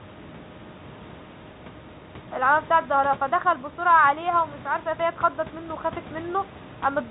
العلامة بتاعة ظهرها فدخل بسرعة عليها ومش عارفة إيه، فهي اتخضت منه وخافت منه قامت